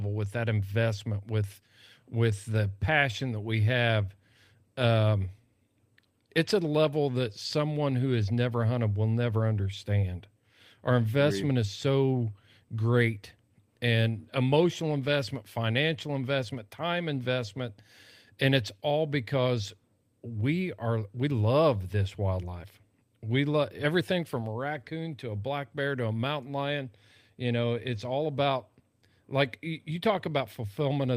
with that investment, with with the passion that we have, um, it's a level that someone who has never hunted will never understand. Our investment is so great and emotional investment, financial investment, time investment, and it's all because we are we love this wildlife. We love everything from a raccoon to a black bear to a mountain lion. You know, it's all about like you talk about fulfillment of